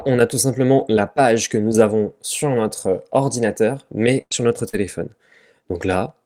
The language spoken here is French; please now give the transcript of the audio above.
on a tout simplement la page que nous avons sur notre ordinateur, mais sur notre téléphone. Donc là,